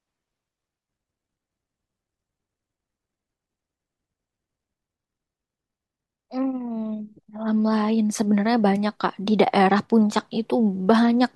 Hmm, alam lain sebenarnya banyak Kak. Di daerah puncak itu banyak